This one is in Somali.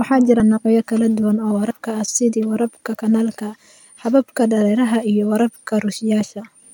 Waxaa jira noocyo kala duwan oo waraabka ah, sida waraabka kanaalka, hababka dareeraha, iyo waraabka rusheeyayaasha.